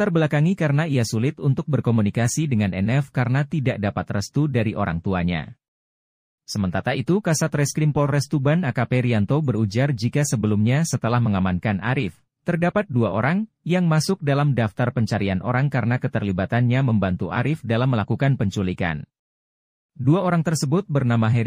belakangi karena ia sulit untuk berkomunikasi dengan NF karena tidak dapat restu dari orang tuanya. Sementara itu Kasat Reskrim Polres Tuban AKP Rianto berujar jika sebelumnya setelah mengamankan Arif, terdapat dua orang yang masuk dalam daftar pencarian orang karena keterlibatannya membantu Arif dalam melakukan penculikan. Dua orang tersebut bernama Heri